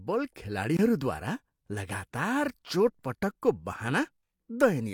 football खेलाडीहरूद्वारा लगातार चोटपटकको बहाना दयनीय